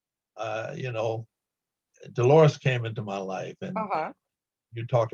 uh, you know, Dolores came into my life, and uh-huh. you're talking